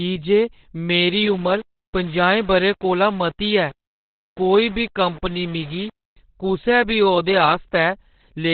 की जे मेरी उमर पजाएं बʼरें कोला मती ऐ, कोई बी कंपनी मिगी कुसै बी औह्दे आस्तै